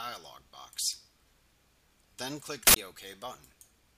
dialog box. Then click the OK button.